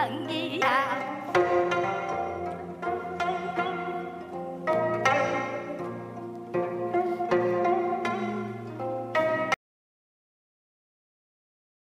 사랑이야